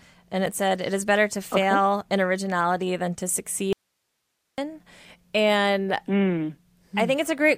and it said, It is better to fail okay. in originality than to succeed imitation. And mm. I think it's a great